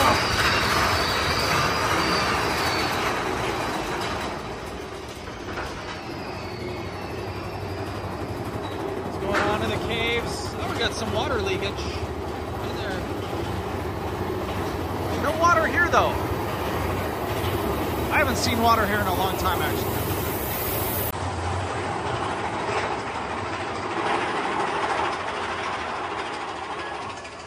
in the caves. Oh, we got some water leakage. Right there. No water here, though. I haven't seen water here in a long time, actually.